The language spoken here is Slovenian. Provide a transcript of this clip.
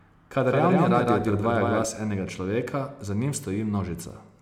Kadar javni radio predvaja glas enega človeka, za njim stoji množica.